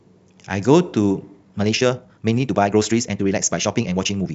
I go to Malaysia mainly to buy groceries and to relax by shopping and watching movies